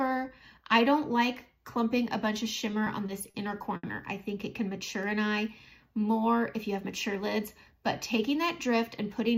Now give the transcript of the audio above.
over. I don't like clumping a bunch of shimmer on this inner corner. I think it can mature an eye more if you have mature lids, but taking that drift and putting